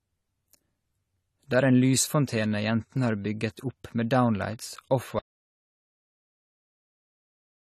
Det er en lysfontene jentene har bygget opp med downlights, offwhite